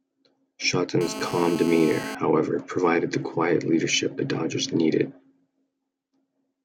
Shotton's calm demeanor, however, provided the quiet leadership the Dodgers needed.